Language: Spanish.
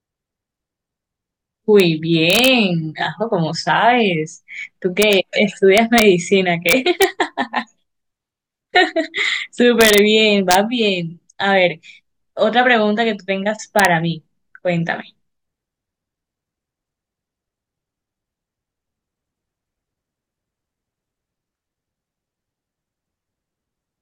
Muy bien, Ajo, como sabes. Tú que estudias medicina, ¿qué? Súper bien, vas bien. A ver, otra pregunta que tú tengas para mí. Cuéntame.